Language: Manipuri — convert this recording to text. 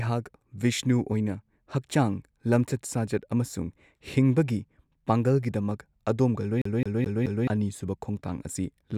ꯑꯩꯍꯥꯛ, ꯚꯤꯁꯅꯨ ꯑꯣꯏꯅ, ꯍꯛꯆꯥꯡ, ꯂꯝꯆꯠ ꯁꯥꯖꯠ ꯑꯃꯁꯨꯡ ꯍꯤꯡꯕꯒꯤ ꯄꯥꯡꯒꯜꯒꯤꯗꯃꯛ ꯑꯗꯣꯝꯒ ꯂꯣꯏꯅꯅ ꯑꯅꯤꯁꯨꯕ ꯈꯣꯡꯊꯥꯡ ꯑꯁꯤ